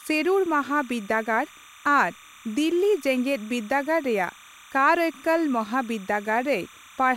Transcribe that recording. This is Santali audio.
ᱥᱮᱨᱩᱰ ᱢᱟᱦᱟ ᱵᱤᱨᱫᱟᱹᱜᱟᱲ ᱟᱨ ᱫᱤᱞᱞᱤ ᱡᱮᱜᱮᱛ ᱵᱤᱨᱫᱟᱹᱜᱟᱲ ᱨᱮᱭᱟᱜ ᱠᱟᱨᱟᱭᱠᱟᱞ ᱢᱚᱦᱟᱵᱤᱨᱫᱟᱹᱜᱟᱲ ᱨᱮᱭ